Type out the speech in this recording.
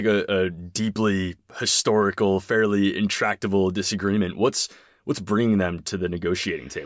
a, a deeply historical, fairly intractable disagreement. What's what's bringing them to the negotiating table?